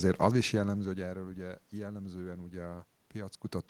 azért az is jellemző, hogy erről ugye jellemzően ugye a piackutatók